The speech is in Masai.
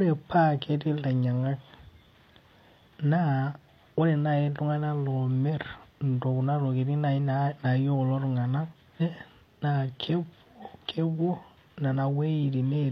paa ketii ilainyiangak naa ore naaji iltunganak oomir, kunatokitin naayieu kulo tunganak naa kepuo nena wuejitin neetii